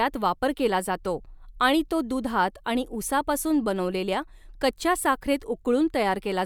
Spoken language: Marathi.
त्यात वापर केला जातो आणि तो दुधात आणि ऊसापासून बनवलेल्या कच्च्या साखरेत उकळून तयार केला